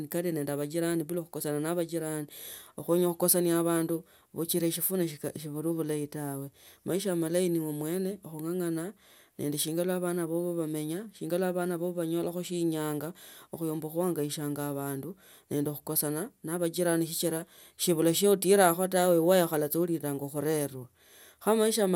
muikhale nende majirani okhoye khukosianda bandu buchila sifune sibuli bulayi tawe maisha amalayi nibe omwene khung’ang’ana anga shingana abana baba bamenya, shingana abano baba banyolakho shie enyanga khuyomba khuangaishanga mbandi nende khukasana nende majirani sichila shibula shio otilakho sikila uikhalanga busia ulinda khunenesa kho maisha